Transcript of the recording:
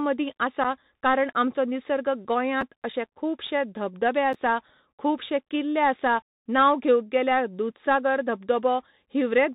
मदीं आसा कारण आमचो निसर्ग गोंयांत अशे खूबशे धबधबे आसा खूबशे किल्ले आसा नांव घेवक गेल्यार दूधसागर धबधबो हिवरेम